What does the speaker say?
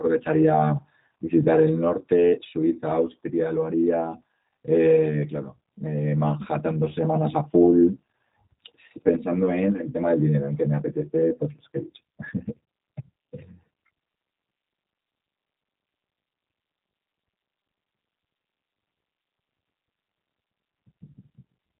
aprovecharía visitar el norte, Suiza, Austria, lo haría, eh, claro, eh, Manhattan dos semanas a full, sí, pensando en el tema del dinero, en que me apetece, pues los que he dicho.